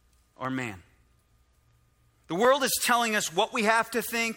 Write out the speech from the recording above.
or man? The world is telling us what we have to think